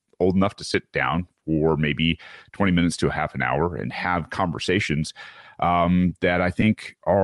old enough to sit down for maybe 20 minutes to a half an hour and have conversations um, that I think